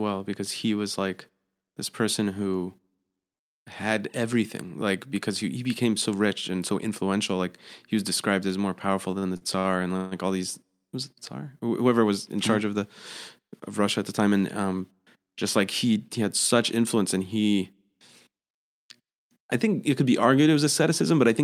well, because he was like this person who had everything, like because he, he became so rich and so influential, like he was described as more powerful than the Tsar and like all these was it Tsar? Whoever was in mm-hmm. charge of the of Russia at the time and um just like he he had such influence and he I think it could be argued it was asceticism, but I think